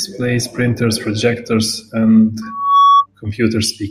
displays, printers, projectors, and computer speakers.